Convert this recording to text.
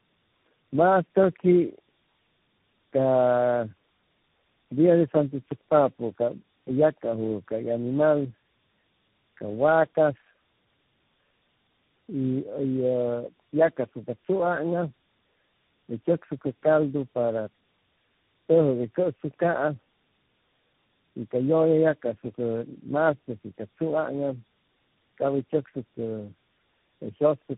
Mastʉcji ca dia de santu tzʉcpapʉ cap hʉy yacajwʉ cay animal ca wacas y hʉyyʉ yacasucʉ ca tzuaŋam hʉy tzʉcsucʉ caldu para tʉjʉg hʉy cʉʉsucaam y ca yʉlla hʉy yacasucʉ mastʉcji ca tzuaŋam cap hʉy tzʉcsucʉ hʉy shʉsucʉ